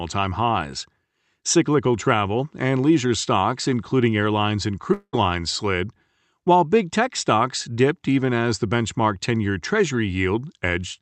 all-time highs. Cyclical travel and leisure stocks, including airlines and cruise lines, slid, while big tech stocks dipped even as the benchmark 10-year Treasury yield edged